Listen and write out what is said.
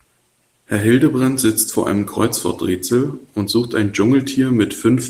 Herr Hildebrand sitzt vor einem Kreuzworträtsel und sucht ein Dschungeltier mit fünf